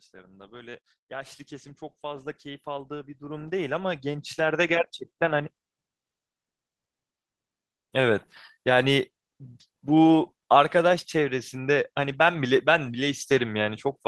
arkadaşlarında böyle yaşlı kesim çok fazla keyif aldığı bir durum değil ama gençlerde gerçekten hani Evet. Yani bu arkadaş çevresinde hani ben bile ben bile isterim yani çok